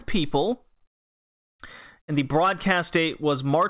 people. And the broadcast date was March